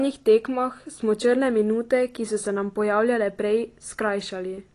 tekmah smo črne minute, ki so se nam pojavljale prej, skrajšali.